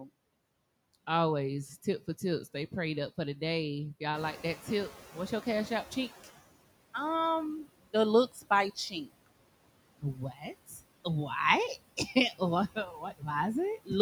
Always tip for tip. Stay prayed up for the day. If y'all like that tip, what's your cash app chink? Um, the looks by chink. What? What? what? What was it?